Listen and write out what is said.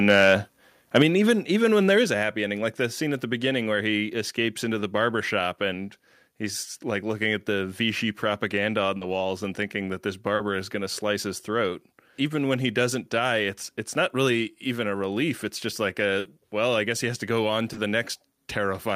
uh I mean, even even when there is a happy ending, like the scene at the beginning where he escapes into the barber shop and he's like looking at the Vichy propaganda on the walls and thinking that this barber is going to slice his throat. Even when he doesn't die, it's it's not really even a relief. It's just like a well, I guess he has to go on to the next terrifying